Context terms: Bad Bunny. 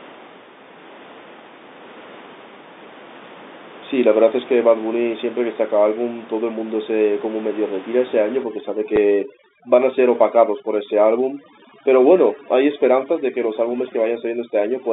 Sí, la verdad es que Bad Bunny siempre que saca álbum, todo el mundo se como medio retira ese año porque sabe que van a ser opacados por ese álbum. Pero bueno, hay esperanzas de que los álbumes que vayan saliendo este año